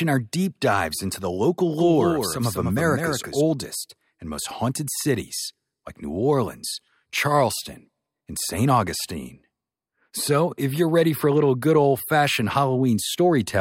our deep dives into the local lore of some of America's oldest and most haunted cities, like New Orleans, Charleston, and St. Augustine. So, if you're ready for a little good old fashioned Halloween storytelling